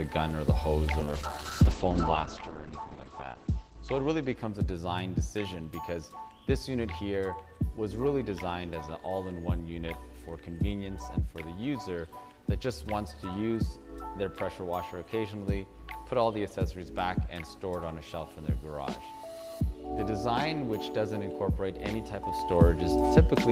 gun or the hose or the foam blaster or anything like that. So it really becomes a design decision because this unit here was really designed as an all-in-one unit for convenience and for the user that just wants to use their pressure washer occasionally, put all the accessories back and store it on a shelf in their garage. The design, which doesn't incorporate any type of storage, is typically